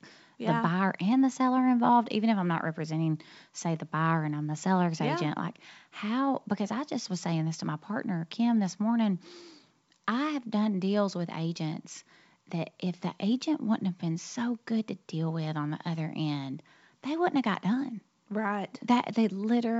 yeah. the buyer and the seller involved, even if I'm not representing, say, the buyer and I'm the seller's yeah. agent. Like, how, because I just was saying this to my partner, Kim, this morning. I have done deals with agents that if the agent wouldn't have been so good to deal with on the other end, they wouldn't have got done. Right. That they literally